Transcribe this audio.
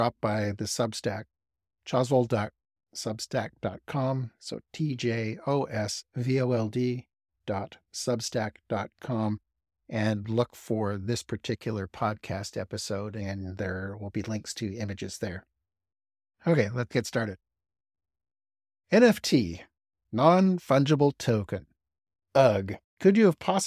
drop by the Substack, tjosvold.substack.com. So T J O S V O L D D.substack.com and look for this particular podcast episode, and there will be links to images there. Okay, let's get started. NFT, Non fungible token. Ugh. Could you have possibly